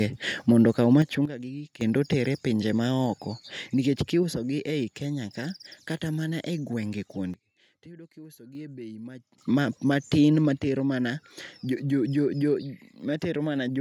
mondo okaw machunga gi gi kendo oter e pinje maoko nikech kiusogi e Kenya ka kata mana e gwenge kuondgi, tiyudo kiusogi e bei matin matero mana